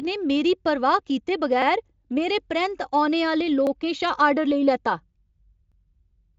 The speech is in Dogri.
ने मेरी परवाह् कीते बगैर मेरे परैंत्त औने आह्‌ले लोकें शा आर्डर लेई लैता ।